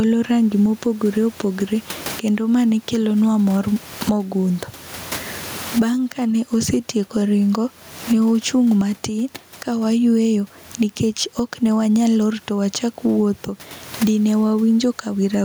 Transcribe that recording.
golo rangi ma opogore opogore kendo ma ne kelo nwa mor mo ogundho bang ka ne osetieko ringo, ne wachung matin ka wayueyoo nikech ok ne wanyal lor to wachak wuotho dine wawinjo kawirawira